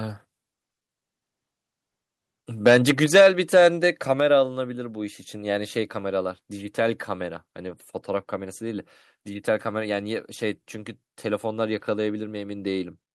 Bence güzel bir tane de kamera alınabilir bu iş için. Yani şey kameralar, dijital kamera. Hani fotoğraf kamerası değil de dijital kamera yani ye- şey çünkü telefonlar yakalayabilir mi emin değilim.